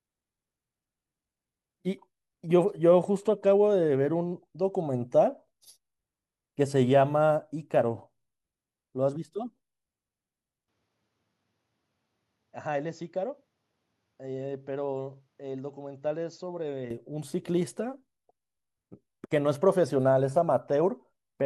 Y yo, yo justo acabo de ver un documental que se llama Ícaro. ¿Lo has visto? Ajá, él es Ícaro, eh, pero el documental es sobre un ciclista que no es profesional, es amateur,